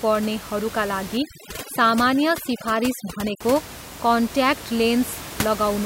पर्नेहरूका लागि सामान्य सिफारिस भनेको कन्ट्याक्ट लेन्स लगाउनु